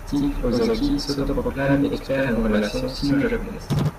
d'articles, Ozaki s'auto-proclame expert en relations sino-japonaise.